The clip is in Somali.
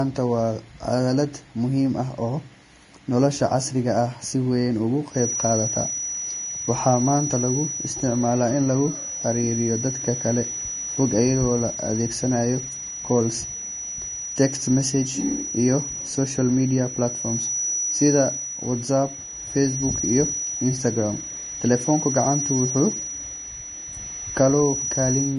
gacanta waa aalad muhiim ah oo nolosha casriga ah si weyn uga qayb qaadata. Waxaa maanta lagu isticmaalaa in lagu xiriiriyo dad kala fog, iyadoo la adeegsanayo calls, text messages, iyo social media platforms sida WhatsApp, Facebook, iyo Instagram. Telefoonka gacantu wuxuu kaloo kaalin